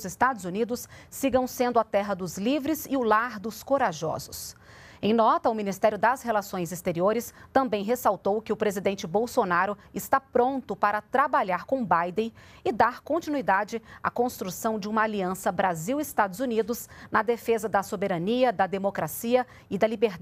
Estados Unidos sigam sendo a terra dos livres e o lar dos corajosos. Em nota, o Ministério das Relações Exteriores também ressaltou que o presidente Bolsonaro está pronto para trabalhar com Biden e dar continuidade à construção de uma aliança Brasil-Estados Unidos na defesa da soberania, da democracia e da liberdade